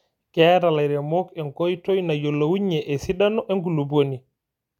Keeta ilairemok enkoitoi nayiolounyie esidano enkulupuoni.